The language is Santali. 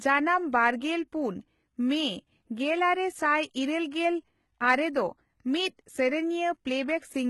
ᱡᱟᱱᱟᱢ ᱵᱟᱨᱜᱮᱞ ᱯᱩᱱ ᱢᱮ ᱜᱮᱞᱟᱨᱮ ᱥᱟᱭ ᱤᱨᱟᱹᱞ ᱜᱮᱞ ᱟᱨᱮᱫᱚ ᱢᱤᱫ ᱥᱤᱧᱚᱛᱤᱭᱟᱹ ᱯᱞᱮᱵᱮᱠ